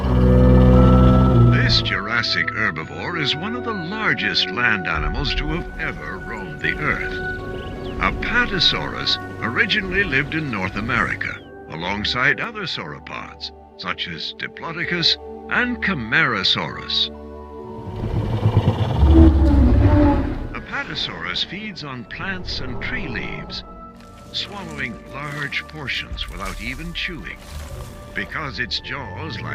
This Jurassic herbivore is one of the largest land animals to have ever roamed the Earth. Apatosaurus originally lived in North America alongside other sauropods, such as Diplodocus and Camarasaurus. Apatosaurus feeds on plants and tree leaves swallowing large portions without even chewing. Because its jaws, like